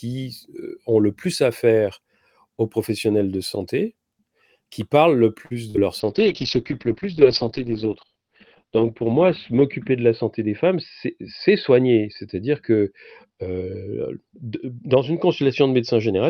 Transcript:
qui euh, ont le plus à faire aux professionnels de santé, qui parlent le plus de leur santé et qui s'occupent le plus de la santé des autres. Donc pour moi, m'occuper de la santé des femmes, c'est soigner. C'est-à-dire que euh, dans une consultation de médecin généraliste,